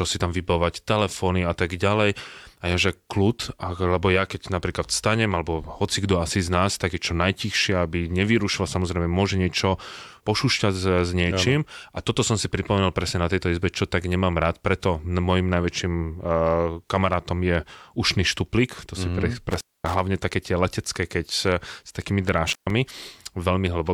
si tam vybavovať telefóny a tak ďalej. A ja, že kľud, lebo ja keď napríklad vstanem, alebo hoci kto asi z nás, tak je čo najtichšie, aby nevyrušila, samozrejme môže niečo pošušťať s, s niečím. Ano. A toto som si pripomenul presne na tejto izbe, čo tak nemám rád, preto môjim najväčším uh, kamarátom je ušný štuplík, to si mm. pre, hlavne také tie letecké, keď s, s takými drážkami veľmi hlboko.